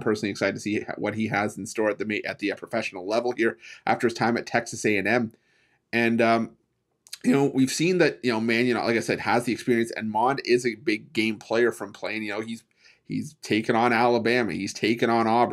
personally excited to see what he has in store at the at the uh, professional level here after his time at Texas A&M. And um, you know, we've seen that you know Mannion, like I said, has the experience, and Mond is a big game player from playing. You know, he's He's taken on Alabama. He's taken on Auburn.